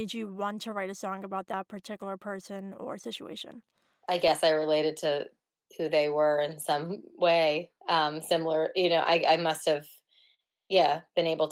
you want to write a song about that particular person or situation i guess i related to who they were in some way um, similar you know I, I must have yeah been able